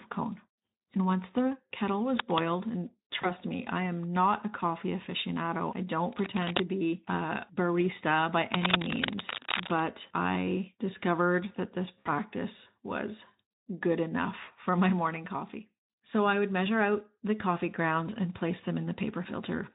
cone. And once the kettle was boiled, and trust me, I am not a coffee aficionado. I don't pretend to be a barista by any means, but I discovered that this practice was good enough for my morning coffee. So I would measure out the coffee grounds and place them in the paper filter